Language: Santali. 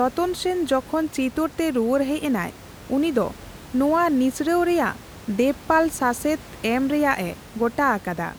ᱨᱚᱛᱚᱱ ᱥᱮᱱ ᱡᱚᱠᱷᱚᱱ ᱪᱤᱛᱳᱨᱛᱮ ᱨᱩᱭᱟᱹᱲ ᱦᱮᱪ ᱮᱱᱟᱭ, ᱩᱱᱤ ᱫᱚ ᱱᱳᱣᱟ ᱱᱤᱥᱲᱟᱹᱣ ᱨᱮᱭᱟᱜ ᱫᱮᱵᱯᱟᱞ ᱥᱟᱥᱮᱛ ᱮᱢ ᱨᱮᱭᱟᱜ ᱮ ᱜᱚᱴᱟ ᱟᱠᱟᱫᱟ ᱾